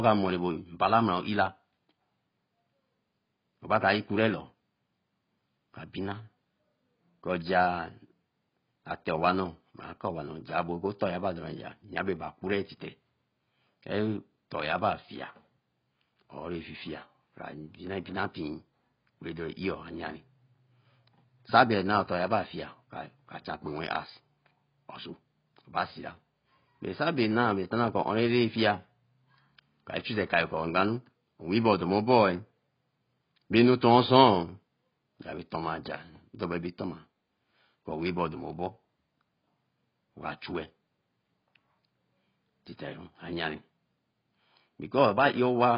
ka orebo napala bo ila, oba kai kure lo babina ko ja ate awa nno bãa ko owa nja bão ko oto dore aya be ban kure ntite. oto nyaba fia or re fifica rai bie bina mpi re dore io wai ya sa be note ata ya ba fia ka cha lapewe ca loso ami ba sira be sa be noa be tana be co be fia kai chu se kayo ko ngwany ekpi bo domoboe benu too oso nga be toma ajaa ndo be loma ko owing bai do mo bo wa clue titeru aya, ber ko ap owa